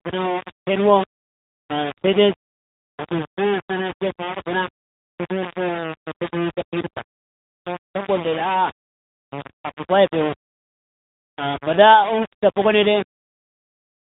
ahdinawo ay tenuwo saidai ghuzlul sləna dzeb ahdina kadzuwal da, da kadzuw da hin winka ah kagol ndeɗ a'a ha-haminaya bewo ah mabɗa aŋfuta pəkwaneɗe